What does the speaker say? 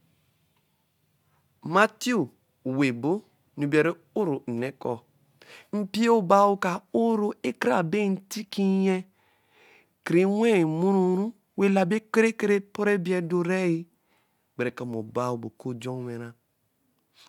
matthew ewo ebo, onu biɛ na a-o rɛ nnɛ kɔɔ mpio baa ka o-ro ekarabe nhki nyɛ kin wɛi-nwuru ru, wɛ labi ekere-kere ɛpɔrɔ ebie dorɛi gbere kɔ mɛ obaa bɛ oku ojɔ nwɛ ra.